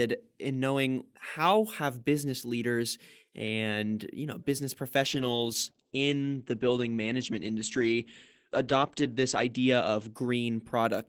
in knowing how have business leaders and, you know, business professionals in the building management industry adopted this idea of green products.